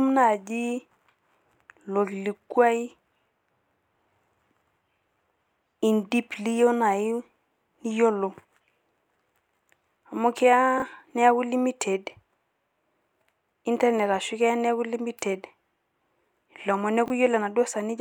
naaji ilo kilikuai in deep niyiueu naaji niyiolou, amu keya neeku limited internet ,ashu l imited ilomno, neeku ore ijo